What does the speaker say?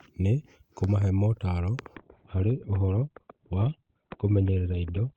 nĩ kũmahe motaro harĩ ũhoro wa kũmenyerera indo